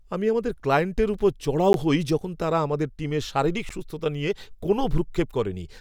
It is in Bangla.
আমি আমাদের ক্লায়েন্টের ওপর চড়াও হই যখন তারা আমাদের টিমের শারীরিক সুস্থতা নিয়ে কোনো ভ্রূক্ষেপ করেনি